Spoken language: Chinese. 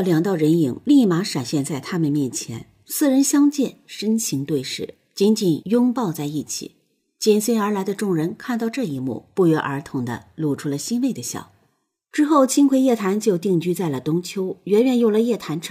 两道人影立马闪现在他们面前。四人相见，深情对视，紧紧拥抱在一起。紧随而来的众人看到这一幕，不约而同地露出了欣慰的笑。之后，青葵叶檀就定居在了东秋。圆圆有了叶檀撑